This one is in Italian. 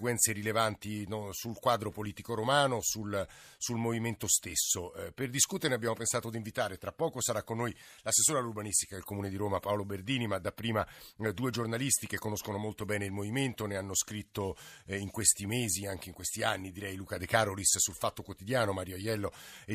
rilevanti no, sul quadro politico romano, sul, sul movimento stesso. Eh, per discuterne abbiamo pensato di invitare, tra poco sarà con noi l'assessore all'urbanistica del Comune di Roma Paolo Berdini, ma da prima eh, due giornalisti che conoscono molto bene il movimento, ne hanno scritto eh, in questi mesi, anche in questi anni direi Luca De Carolis sul Fatto Quotidiano, Mario Aiello,